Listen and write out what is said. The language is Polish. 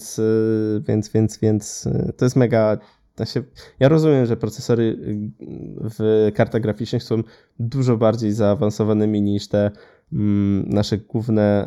Więc, y, więc, więc, więc y, to jest mega ja rozumiem, że procesory y, w kartach graficznych są dużo bardziej zaawansowanymi niż te mm, nasze główne